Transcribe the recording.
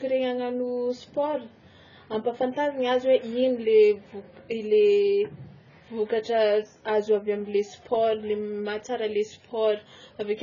regny hagnano sport: ampahafantarigna azy hoe ino le vok- ilay vokatra azo avy am'le sport le mahatsara le sport avy ake